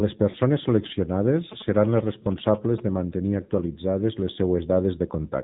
Les persones seleccionades seran les responsables de mantenir actualitzades les seves dades de contacte.